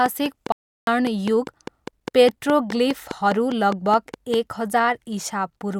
पाषाण युग पेट्रोग्लिफहरू लगभग एक हजार इसापूर्व